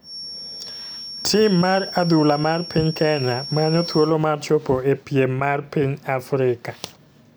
Tima mar adhula mar piny Kenya manyo thuolo mar chopo e piem mar piny Afrika.